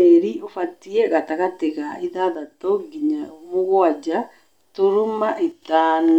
tĩri ũbatie wa gatagatĩ ga ithathatũ nginya mũgwanja turuma ithano.